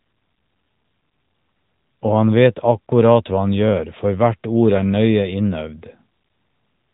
Og han vet akkurat hva han gjør, for hvert ord er nøye innøvd.